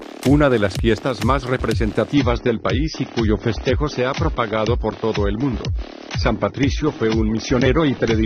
una de las fiestas más representativas del país y cuyo festejo se ha propagado por todo el mundo. San Patricio fue un misionero y